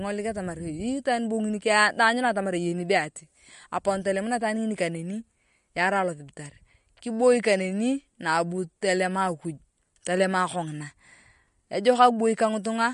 atamar be itwaan be ngini eyei nibe ati aponi tolimainao itwaan ngini kaneni nabu tolema akuj tolema kongina ejok akiboi ka ngituga